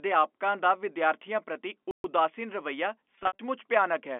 ਅਧਿਆਪਕਾਂ ਦਾ ਵਿਦਿਆਰਥੀਆਂ ਪ੍ਰਤੀ ਉਦਾਸੀਨ ਰਵੱਈਆ ਸੱਚਮੁੱਚ ਭਿਆਨਕ ਹੈ।